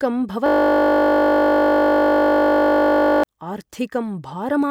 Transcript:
भवतः आर्थिकं भारम्